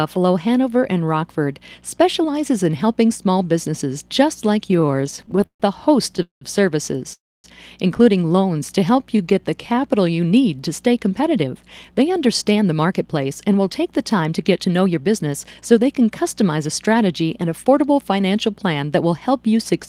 Buffalo, Hanover, and Rockford specializes in helping small businesses just like yours with a host of services, including loans to help you get the capital you need to stay competitive. They understand the marketplace and will take the time to get to know your business so they can customize a strategy and affordable financial plan that will help you